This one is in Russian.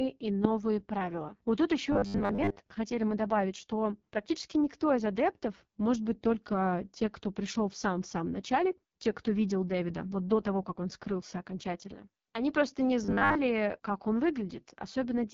и новые правила. Вот тут еще один момент. Хотели мы добавить, что практически никто из адептов, может быть, только те, кто пришел в самом-самом начале, те, кто видел Дэвида, вот до того, как он скрылся окончательно. Они просто не знали, как он выглядит, особенно